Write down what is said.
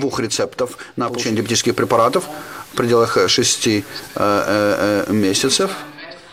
двух рецептов на получение диабетических препаратов в пределах 6 а, э, э, месяцев.